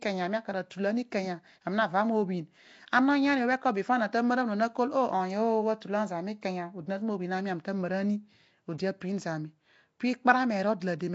mikanya am akar atulan ikanya ami nava mobhin ana onyan bho ekona before ana tamara nuan akol oh oony bho bho atulan zam mikanya odi natu mobhi ami ami tamar ami odi apin zami pikparam erol dalade